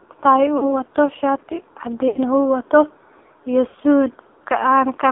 Tayo watoo shatii cadin ah iyo sudka aan ka